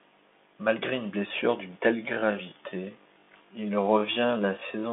Malgré une blessure d'une telle gravité, il revient la saison